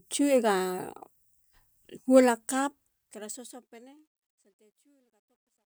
tsuyega huol a cup tara sosopene saalia te tsunega topisa